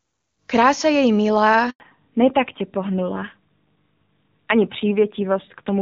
Krása jej milá, netakte pohnula. Ani přívětivost k tomu